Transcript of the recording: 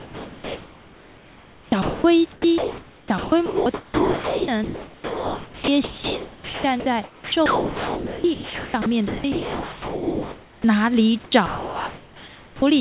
动。对，小龟机，小规模多机能这么贴心，是站在受众的立场上面的这一种服务，哪里找啊？普里